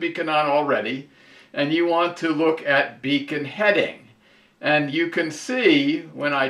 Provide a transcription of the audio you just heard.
beacon on already, and you want to look at beacon heading. And you can see when I